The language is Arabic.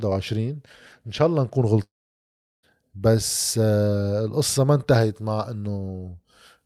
21 إن شاء الله نكون غلطانين بس آه، القصة ما انتهت مع انه